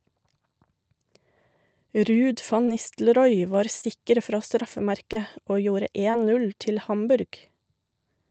Ruud van Nistelrooy var sikker fra straffemerket og gjorde 1-0 til Hamburg.